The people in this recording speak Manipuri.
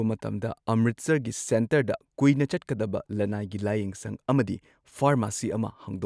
ꯃꯇꯝꯗ ꯑꯝꯔꯤꯠꯁꯔꯒꯤ ꯁꯦꯟꯇꯔꯗ ꯀꯨꯢꯅ ꯆꯠꯀꯗꯕ ꯂꯅꯥꯏꯒꯤ ꯂꯥꯏꯌꯦꯡꯁꯪ ꯑꯃꯗꯤ ꯐꯥꯔꯃꯥꯁꯤ ꯑꯃ ꯍꯥꯡꯗꯣꯛꯈꯤ꯫